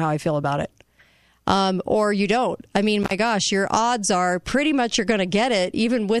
how I feel about it. Um, or you don't. I mean, gosh, your odds are pretty much you're going to get it, even with